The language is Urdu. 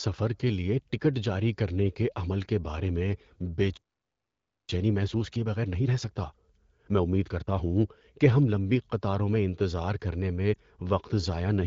سفر کے لیے ٹکٹ جاری کرنے کے عمل کے بارے میں بے چینی محسوس کیے بغیر نہیں رہ سکتا؛ میں امید کرتا ہوں کہ ہم لمبی قطاروں میں انتظار کرنے میں وقت ضائع